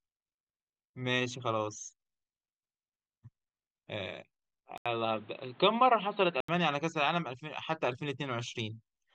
ماشي خلاص آه، يلا هبدأ كم مرة حصلت ألمانيا على كأس العالم 2000 حتى 2022